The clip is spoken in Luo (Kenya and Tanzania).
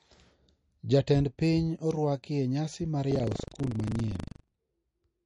Ja-tend piny orwaki e nyasi mar yao skul manyien